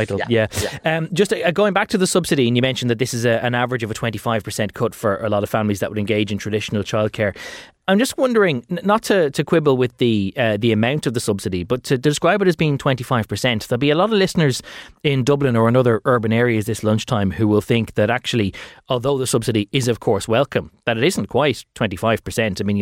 title. Yeah. yeah. yeah. Um, just uh, going back to the subsidy, and you mentioned that this is a, an average of a 25% cut for a lot of families that would engage in traditional childcare. I'm just wondering, not to, to quibble with the uh, the amount of the subsidy, but to describe it as being 25%. There'll be a lot of listeners in Dublin or in other urban areas this lunchtime who will think that actually, although the subsidy is, of course, welcome, that it isn't quite 25%. I mean, you'll